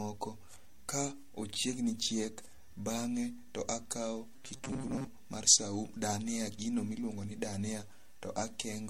moko ka ochiegni chiek bang'e to akaw kitungu no mar saumu dania gino miluongo ni dania to akengo